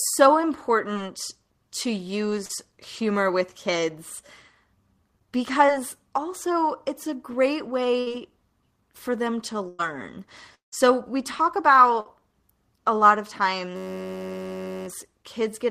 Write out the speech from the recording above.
so important to use humor with kids because also it's a great way for them to learn. So we talk about a lot of times kids get